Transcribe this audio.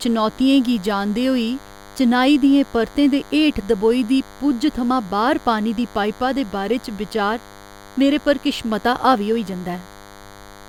चुनौतियें गी जानदे होई, चिनाई दियें परतें दे हेठ दबोई दी पुज्ज थमां बाह्‌र पानी दी पाइपा दे बारे च बिचार मेरे पर किश मता हावी होई जंदा ऐ।